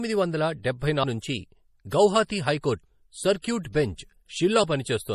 వందల డబ్బై నుంచి Guwahati high court circuit bench Shillong పనిచేస్తోంది.